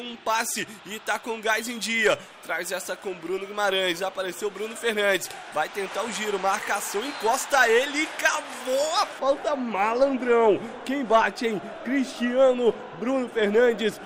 um passe e tá com gás em dia. Traz essa com Bruno Guimarães, apareceu Bruno Fernandes, vai tentar o giro, marcação, encosta ele e cavou a falta malandrão. Quem bate, hein? Cristiano, Bruno Fernandes